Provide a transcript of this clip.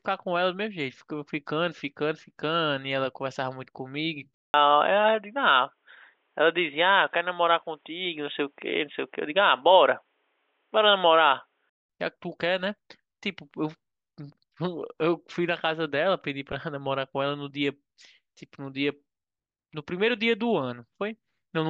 ficar com ela do mesmo jeito. Ficou ficando, ficando, ficando. E ela conversava muito comigo e tal. Aí eu disse, não. Ela dizia, ah, eu quero namorar contigo, não sei o que, não sei o que. Eu digo, ah, bora. Bora namorar. Já que tu quer, né? Tipo, eu, eu fui na casa dela, pedi pra namorar com ela no dia, tipo, no dia, no primeiro dia do ano. Foi? Não, no